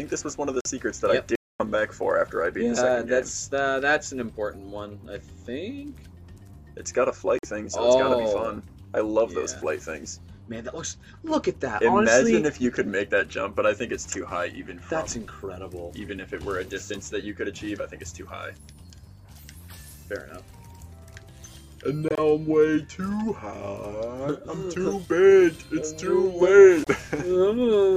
this was one of the secrets that yep. I didn't come back for after I beat yeah, the second that's, game. Uh, that's an important one, I think. It's got a flight thing, so oh. it's gotta be oh. fun. I love yeah. those flight things. Man, that looks. Look at that. Imagine Honestly, if you could make that jump, but I think it's too high even. From, that's incredible. Even if it were a distance that you could achieve, I think it's too high. Fair enough. And now I'm way too high. I'm too big. It's too late. because